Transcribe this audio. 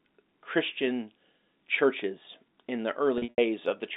Christian churches in the early days of the